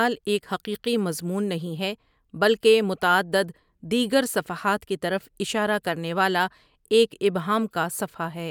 ایک حقیقی مضمون نہیں ہے، بلکہ متعدد دیگر صفحات کی طرف اشارہ کرنے والا ایک ابہام کا صفحہ ہے۔